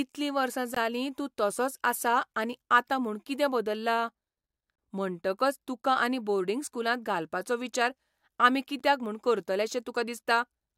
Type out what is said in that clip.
इतली वर्सां जालीं तूं तसोच आसा आनी आतां म्हूण कितें बदल्ला? म्हणटकच तुका आनी बोर्डिंग स्कूलांत घालपाचो विचार आमी कित्याक म्हूण करतलेशे तुका दिसता?